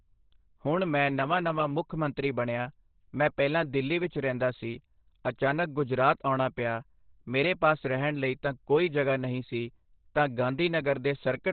ਹੁਣ ਮੈਂ ਨਵਾਂ ਨਵਾਂ ਮੁੱਖ ਮੰਤਰੀ ਬਣਿਆ, ਮੈਂ ਪਹਿਲਾਂ ਦਿੱਲੀ ਵਿੱਚ ਰਹਿੰਦਾ ਸੀ, ਅਚਾਨਕ ਗੁਜਰਾਤ ਆਉਣਾ ਪਿਆ, ਮੇਰੇ ਪਾਸ ਰਹਿਣ ਲਈ ਤਾਂ ਕੋਈ ਜਗ੍ਹਾ ਨਹੀਂ ਸੀ ਤਾਂ ਗਾਂਧੀ ਨਗਰ ਦੇ ਸਰਕਿਟ